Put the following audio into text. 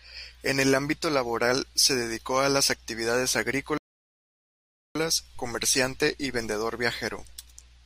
En el ámbito laboral, se dedicó a las actividades agrícolas, comerciante y vendedor viajero.